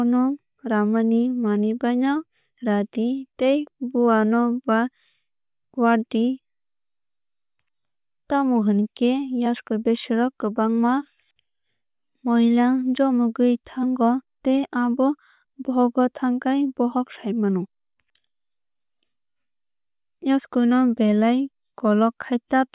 bono ramani manwui bai no radi tei bowa no ba wardi tamo hinkhe yasku besero kwbangma moila jomogwui tongo tei abo bohogo thangkhai bohok sai mano. Yasku no belai kolok khai ta